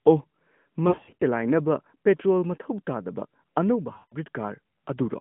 ꯑꯣ! ꯃꯁꯤ ꯆꯂꯥꯏꯅꯕ ꯄꯦꯇ꯭ꯔꯣꯜ ꯃꯊꯧ ꯇꯥꯗꯕ ꯑꯅꯧꯕ ꯍꯥꯏꯕ꯭ꯔꯤꯗ ꯀꯥꯔ ꯑꯗꯨꯔꯣ?